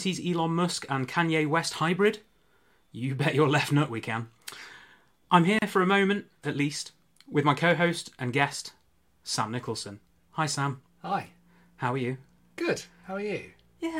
Elon Musk and Kanye West hybrid? You bet your left nut we can. I'm here for a moment, at least, with my co host and guest, Sam Nicholson. Hi, Sam. Hi. How are you? Good. How are you? Yeah,